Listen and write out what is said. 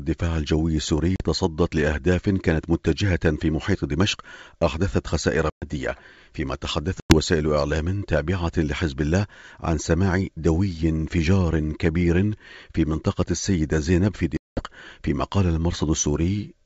الدفاع الجوي السوري تصدت لأهداف كانت متجهة في محيط دمشق أحدثت خسائر مادية فيما تحدثت وسائل إعلام تابعة لحزب الله عن سماع دوي انفجار كبير في منطقة السيدة زينب في دمشق فيما قال المرصد السوري